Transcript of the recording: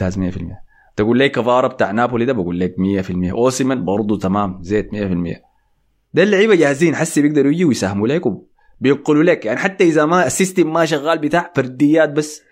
100% تقول لي كفارا بتاع نابولي ده بقول لك 100% اوسيمان برضه تمام زيت 100% ده اللعيبه جاهزين حسي بيقدروا يجوا يساهموا لك بينقلوا لك يعني حتى اذا ما السيستم ما شغال بتاع فرديات بس